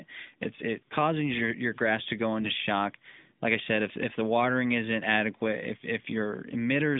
it's it causes your, your grass to go into shock. Like I said, if, if the watering isn't adequate, if, if your emitters